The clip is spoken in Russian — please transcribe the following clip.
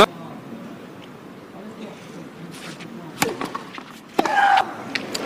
А